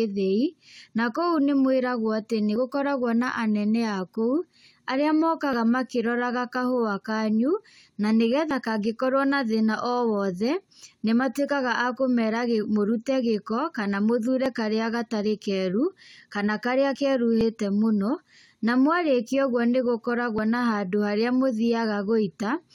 gĩthĩi, na kũu nĩmwĩragwo atĩ nĩgũkoragwo na anene a kũu, arĩa mokaga makĩroraga kahũa kanyu, na nĩgetha kangĩkorwo na thĩna o wothe, nĩmatwĩkaga a kũmera me mũrute gĩko, kana mũthure karĩa gatarĩ keru, kana karĩa keruhĩte mũno, na mwarĩkia ũguo nĩgũkoragwo na handũ harĩa mũthiaga gũita,